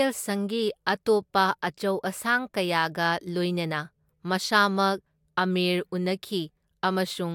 ꯋꯥꯌꯦꯜꯁꯪꯒꯤ ꯑꯇꯣꯞꯄ ꯑꯆꯧ ꯑꯁꯥꯡ ꯀꯌꯥꯒ ꯂꯣꯢꯅꯅ ꯃꯁꯥꯃꯛ ꯑꯃꯦꯔ ꯎꯅꯈꯤ ꯑꯃꯁꯨꯡ